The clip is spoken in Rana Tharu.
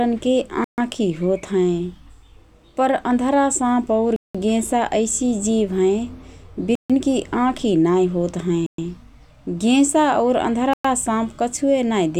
आँखी होत हएँ, पर अन्धरा साँप और गेंसा ऐसि जीव हएँ बिनकी आँखी नाएँ होत हएँ । गेंसा और अन्धरा साँप कछुए नाएँ